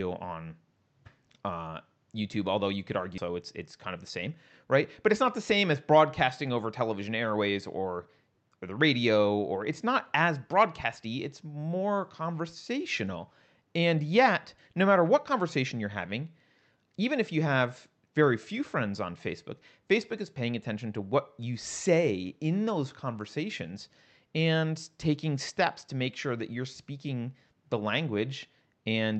on uh, YouTube, although you could argue also it's it's kind of the same, right? But it's not the same as broadcasting over television airways or or the radio or it's not as broadcasty, it's more conversational. And yet, no matter what conversation you're having, even if you have very few friends on Facebook, Facebook is paying attention to what you say in those conversations and taking steps to make sure that you're speaking the language and